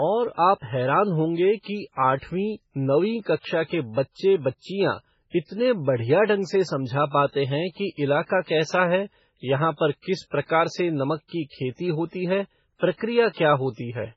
और आप हैरान होगें कि आठवीं, नवीं कक्षा के बच्चे, बच्च्यिां इतने बढ़िया ढंग से समझा पाते है कि इलाका कैसा है, यहां पर किस प्रकार से नमक की खेती होती है, प्रक्रिया क्या होती है।